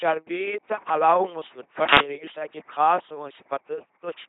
چربی تہٕ علاوٕ مٔسلہٕ کڑُن یُس اَکہِ خاص وٲنٛسہِ پتہٕ أچھ